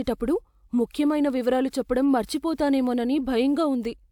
ముఖ్యమైన వివరాలు చెప్పడం మర్చిపోతానేమోనని భయంగా ఉంది.